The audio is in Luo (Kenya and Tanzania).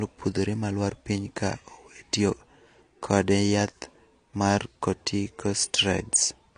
pudhore ma lwar piny ka owe tiyo kod yath mar corticosteriods.